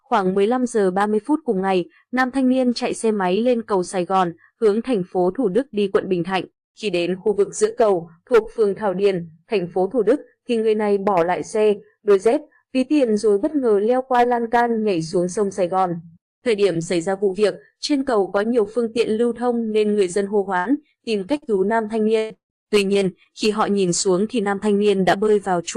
khoảng 15 giờ 30 phút cùng ngày, nam thanh niên chạy xe máy lên cầu Sài Gòn, hướng thành phố Thủ Đức đi quận Bình Thạnh. Khi đến khu vực giữa cầu thuộc phường Thảo Điền, thành phố Thủ Đức thì người này bỏ lại xe, đôi dép, ví tiền rồi bất ngờ leo qua lan can nhảy xuống sông Sài Gòn. Thời điểm xảy ra vụ việc, trên cầu có nhiều phương tiện lưu thông nên người dân hô hoán, tìm cách cứu nam thanh niên. Tuy nhiên, khi họ nhìn xuống thì nam thanh niên đã bơi vào trụ